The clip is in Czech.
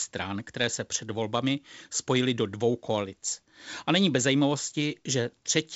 stran, které se před volbami spojily do dvou koalic. A není bez zajímavosti, že třetina